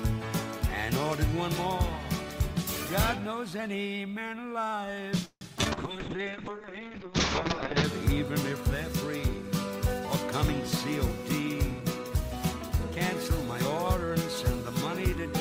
and ordered one more. God knows any man alive could never handle five, even if they're free or coming COD.